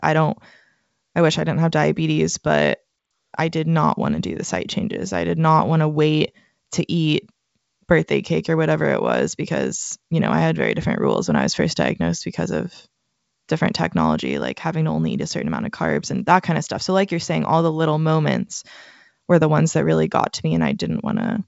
I don't, I wish I didn't have diabetes, but I did not want to do the site changes. I did not want to wait to eat birthday cake or whatever it was because, you know, I had very different rules when I was first diagnosed because of different technology, like having to only eat a certain amount of carbs and that kind of stuff. So, like you're saying, all the little moments were the ones that really got to me, and I didn't want to